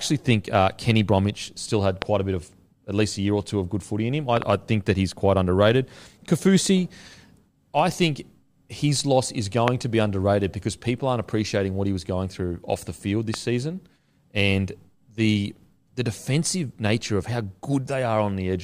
actually think uh, Kenny Bromwich still had quite a bit of at least a year or two of good footy in him. I, I think that he's quite underrated. Kaufusi, I think his loss is going to be underrated because people aren't appreciating what he was going through off the field this season, and the the defensive nature of how good they are on the edge